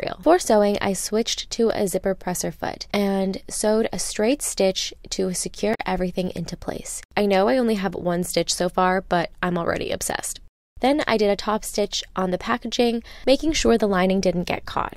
For sewing, I switched to a zipper presser foot and sewed a straight stitch to secure everything into place. I know I only have one stitch so far, but I'm already obsessed. Then I did a top stitch on the packaging, making sure the lining didn't get caught.